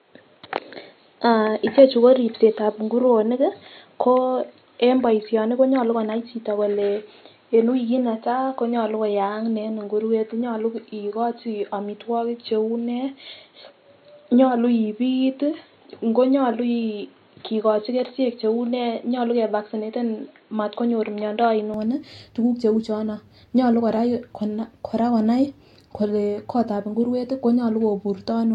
Aah ichechu ko ripsetab inguronik kii ko en boishoni konyolu konai chito kole en wikit netai konyolu koyaak nee en inguruet, nyolu ikochi omitwokik cheu nee , ngo nyolu ipit tii, ngo nyolu kikochi kerichek cheu nee , nyolu ke vaccinaten motkonyor miondo oino nii tukuk cheu chono. Nyolu Koraa konai kole kotabi inguruet tii konyolu koburto Ono,